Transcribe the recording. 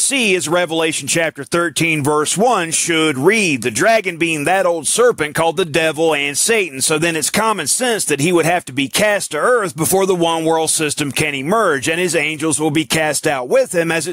sea, as Revelation chapter 13, verse 1 should read. The dragon being that old serpent called the devil and Satan, so then it's common sense that he would have to be cast to earth before the one world system can emerge, and his angels will be cast out with him, as